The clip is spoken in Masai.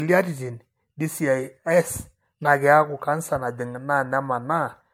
atitin, DCIS na kiaku canser naajing na nemaana